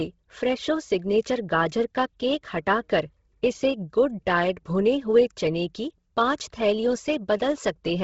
Fresho Signature गाजर का cake हटाकर इसे गुडडाएट भुने हुए चने की पाँच थैलियों से बदल सकते